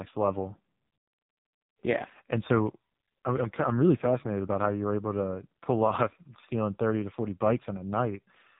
next level? Yeah. And so I'm, I'm really fascinated about how you were able to pull off stealing 30 to 40 bikes in a night.